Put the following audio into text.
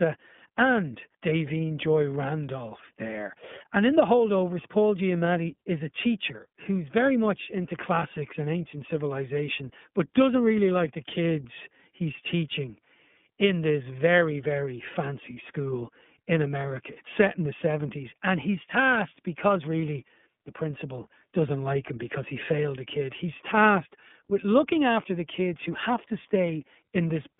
and Da'Vine Joy Randolph there. And in the holdovers, Paul Giamatti is a teacher who's very much into classics and ancient civilization, but doesn't really like the kids he's teaching in this very, very fancy school in America. It's set in the 70s, and he's tasked because really the principal doesn't like him because he failed a kid. He's tasked with looking after the kids who have to stay in this